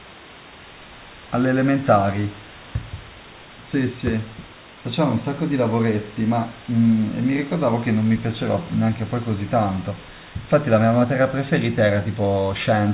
all'elementare sì, sì, facevamo un sacco di lavoretti, ma mm, e mi ricordavo che non mi piaceva neanche poi così tanto. Infatti la mia materia preferita era tipo scienze,